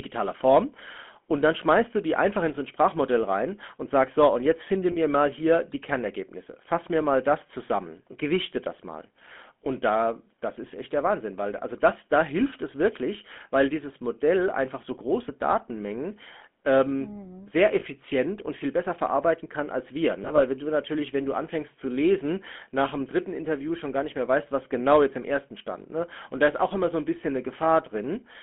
digitaler Form. Und dann schmeißt du die einfach in so ein Sprachmodell rein und sagst, so, und jetzt finde mir mal hier die Kernergebnisse. Fass mir mal das zusammen. Gewichte das mal. Und da, das ist echt der Wahnsinn, weil, also das, da hilft es wirklich, weil dieses Modell einfach so große Datenmengen ähm, mhm. sehr effizient und viel besser verarbeiten kann als wir. Ne? Weil wenn du natürlich, wenn du anfängst zu lesen, nach dem dritten Interview schon gar nicht mehr weißt, was genau jetzt im ersten stand. Ne? Und da ist auch immer so ein bisschen eine Gefahr drin,